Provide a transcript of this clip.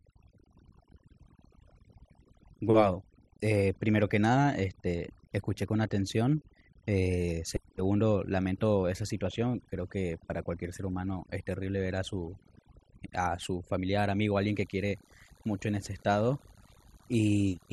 wow. primero que nada, este, escuché con atención. Eh, segundo, lamento esa situación. Creo que para cualquier ser humano es terrible ver a su, a su familiar, amigo, alguien que quiere mucho en ese estado. Y,